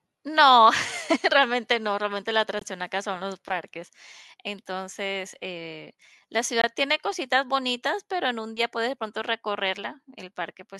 No, Realmente no, realmente la atracción acá son los parques. Entonces, eh, la ciudad tiene cositas bonitas, pero en un día puedes de pronto recorrerla. El parque, pues